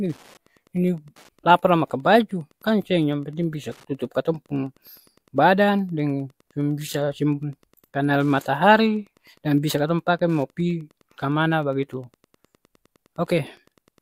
lapar la makang baju, kan seng. Yang penting bisa tutup katong pung badan deng yang bisa seng kanal matahari, yang bisa katong pake mo pi kamana bagitu. Oke,